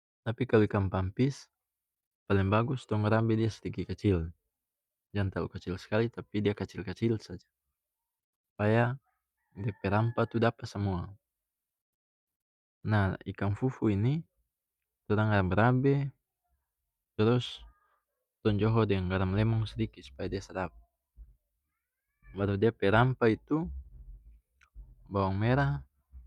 tapi kalau ikang pampis paleng bagus tong rabe dia sadiki kacil jang talu kacil skali tapi dia kacil kacil saja supaya dia pe rampah itu dapa samua nah ikang fufu ini torang rabe rabe trus tong joho deng garam lemong sdiki supaya dia sadap baru dia pe rampah itu bawang merah